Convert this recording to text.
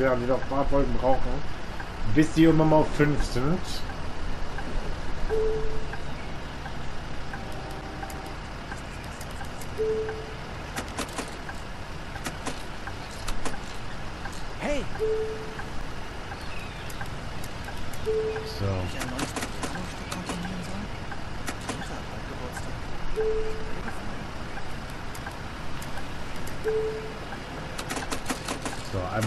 wehren, die noch ein paar Folgen brauchen bis die um Nummer 5 sind. Hey! So. So, einmal